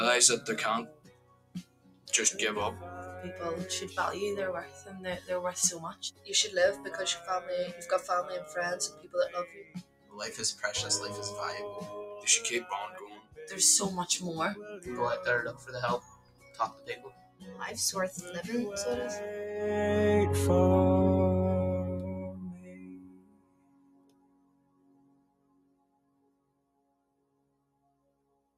realize that they can't just give up. People should value their worth and they're, they're worth so much. You should live because your family, you've got family and friends and people that love you. Life is precious, life is valuable. You should keep on going. There's so much more. Go out there, look for the help, talk to people. Life's worth living, so it is.